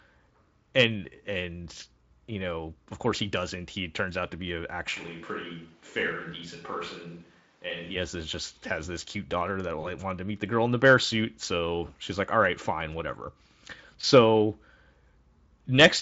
and and you know, of course he doesn't. He turns out to be a actually pretty fair and decent person, and he has this just has this cute daughter that wanted to meet the girl in the bear suit. So she's like, "All right, fine, whatever." So next